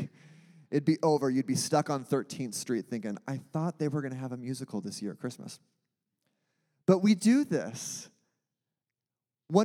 It'd be over. You'd be stuck on 13th Street thinking, I thought they were going to have a musical this year at Christmas. But we do this. One